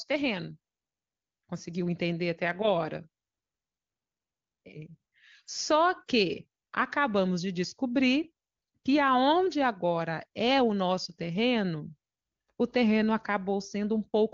terreno. Conseguiu entender até agora? Só que acabamos de descobrir que aonde agora é o nosso terreno, o terreno acabou sendo um pouco